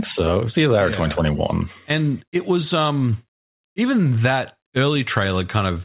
so. It was either that yeah. or 2021. And it was, um, even that early trailer kind of